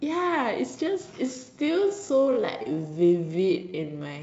ya it's still it's still so like vivid in my